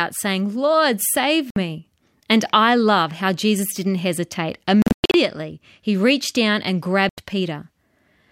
out, saying, Lord, save me. And I love how Jesus didn't hesitate. Immediately, he reached down and grabbed Peter.